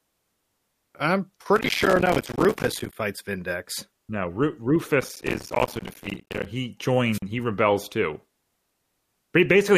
I'm pretty sure no, it's Rufus who fights Vindex. No, Ru- Rufus is also defeat. He join. He rebels too. Basically,